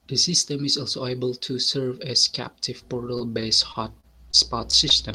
The system is also able to serve as a captive-portal-based hotspot system.